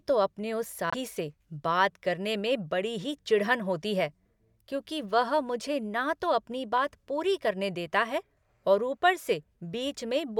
तो अपने उस साथी से बात करने में बड़ी ही चिढ़न होती है, क्योंकि वह मुझे ना तो अपनी बात पूरी करने देता है और ऊपर से बीच में